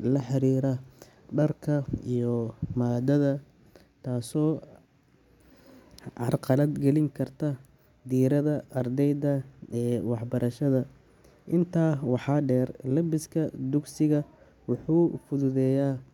la xiriira dharka iyo moodada taasoo carqalad gelin karta diiradda ardayda ee waxbarashada. Intaa waxaa dheer, labiska dugsiga wuxuu fududeeyaa